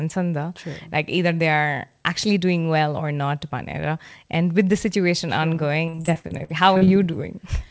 हुन्छ नि त like either they are actually doing well or not भनेर and with the situation ongoing definitely how are you doing